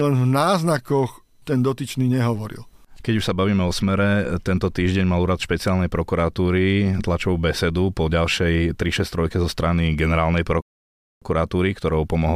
len v náznakoch ten dotyčný nehovoril. Keď už sa bavíme o smere, tento týždeň mal úrad špeciálnej prokuratúry tlačovú besedu po ďalšej 363 zo strany generálnej prokuratúry, ktorou pomohol